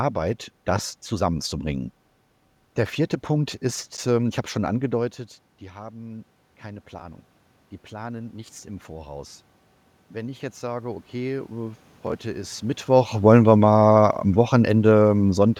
Arbeit, das zusammenzubringen. Der vierte Punkt ist, ähm, ich habe schon angedeutet, die haben keine Planung. Die planen nichts im Voraus. Wenn ich jetzt sage, okay, äh, heute ist Mittwoch, wollen wir mal am Wochenende, ähm, Sonntag